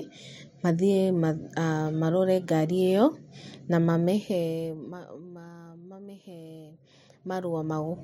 mathiĩ marore ngarĩ ĩyo, na mamĩhe marũa ma